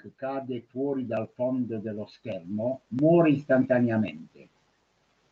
cade fuori dal fondo dello schermo muore istantaneamente.